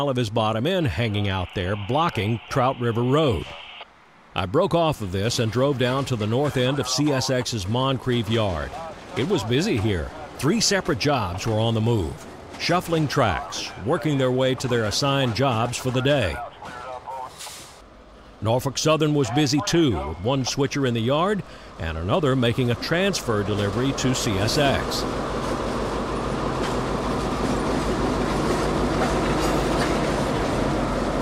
of his bottom end hanging out there, blocking Trout River Road. I broke off of this and drove down to the north end of CSX's Moncrief Yard. It was busy here. Three separate jobs were on the move, shuffling tracks, working their way to their assigned jobs for the day. Norfolk Southern was busy too, with one switcher in the yard and another making a transfer delivery to CSX.